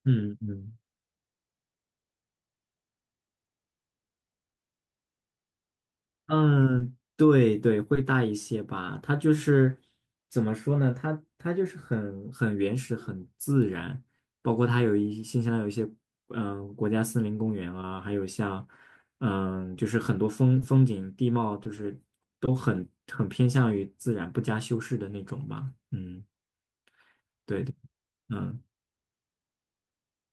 嗯嗯。嗯，对对，会大一些吧。它就是怎么说呢？它它就是很很原始、很自然。包括它有一新西兰有一些嗯、呃国家森林公园啊，还有像嗯、就是很多风风景地貌，就是都很很偏向于自然、不加修饰的那种吧。嗯，对的，嗯，